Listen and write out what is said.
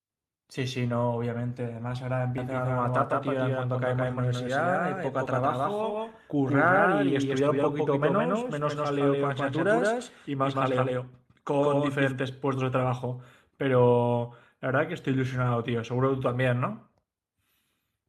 Sí, sí, no, obviamente. Además, ahora empieza una nueva etapa, tío. Ahora en cuanto acabemos la universidad, época trabajo, currar y estudiar un poquito menos, menos jaleo con asignaturas y más jaleo con diferentes puestos de trabajo. Pero la verdad que estoy ilusionado, tío. Seguro tú también, ¿no?